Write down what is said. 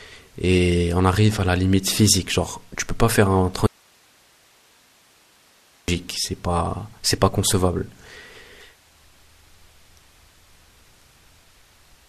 Et on arrive à la limite physique, genre, tu peux pas faire un transistor logique, c'est pas, c'est pas concevable.